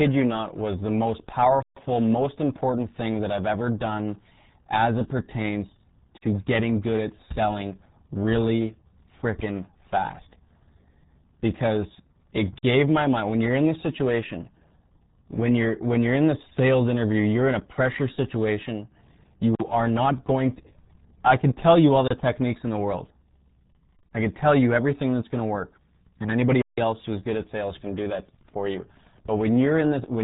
you not, was the most powerful, most important thing that I've ever done as it pertains to getting good at selling really freaking fast. Because it gave my mind, when you're in this situation, when you're when you're in this sales interview, you're in a pressure situation. You are not going to I could tell you all the techniques in the world. I could tell you everything that's going to work, and anybody else who's good at sales can do that for you. But when you're in the when